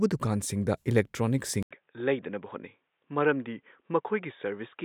ꯗꯨꯀꯥꯟꯁꯤꯡꯗ ꯏꯂꯦꯛꯇ꯭ꯔꯣꯅꯤꯛꯁꯤꯡ ꯂꯩꯗꯅꯕ ꯍꯧꯠꯅꯩ ꯃꯔꯝꯗꯤ ꯃꯈꯣꯏꯒꯤ ꯁꯔꯚꯤꯁꯀꯤ